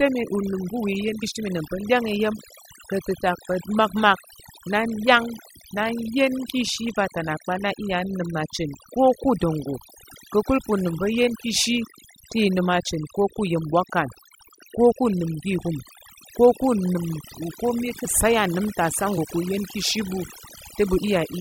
te mi unang va̱ wa i yin ka̱ shi te mi ɗom pa̱ nɗyang iya̱m ka̱tətak pa̱ makmak na nɗyang na nya̱m ka̱ ashe vata na pa na n iya nnəm achen ko ka̱ ndonggo kakul pa unəm va̱ a yen ka̱ ashi te n ma chen ko ku ayen bwakan ko ku nəm ga kum ko ka̱ nəm ko mi kansai anəm ta sang nggo ka̱ yen ka̱ shi ɓu te bu iya